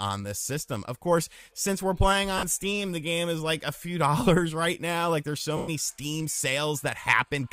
on this system. Of course, since we're playing on Steam, the game is like a few dollars right now. Like there's so many Steam sales that happen